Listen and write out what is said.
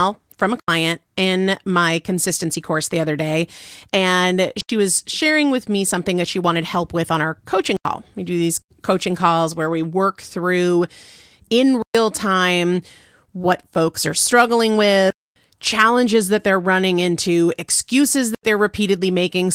from a client in my consistency course the other day, and she was sharing with me something that she wanted help with on our coaching call. We do these coaching calls where we work through in real time what folks are struggling with challenges that they're running into, excuses that they're repeatedly making